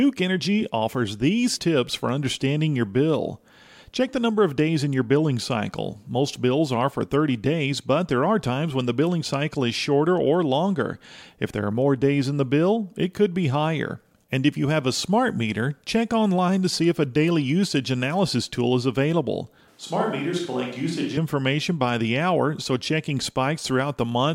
Duke Energy offers these tips for understanding your bill. Check the number of days in your billing cycle. Most bills are for 30 days, but there are times when the billing cycle is shorter or longer. If there are more days in the bill, it could be higher. And if you have a smart meter, check online to see if a daily usage analysis tool is available. Smart meters collect usage information by the hour, so checking spikes throughout the month,